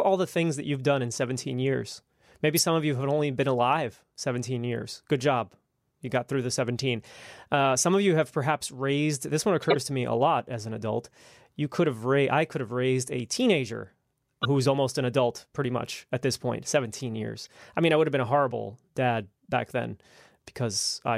all the things that you've done in 17 years. Maybe some of you have only been alive 17 years. Good job. You got through the 17. Uh, some of you have perhaps raised, this one occurs to me a lot as an adult. You could have raised, I could have raised a teenager who's almost an adult pretty much at this point, 17 years. I mean, I would have been a horrible dad back then because I